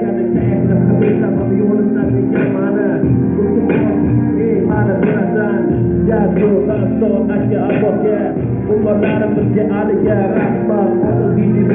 qilganlikka ayblab qilmaysan yonimdan nega mani iltimos ey mani bilasan gap yo'q daston aka abbosga umrlarimizga aliga rahmat odil dj